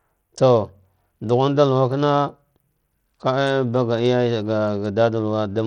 tahtei tah suta daftava ghava to ɗaghumɗa kauwa kana ka ie baa ayay ga ɗaɗa uwa dam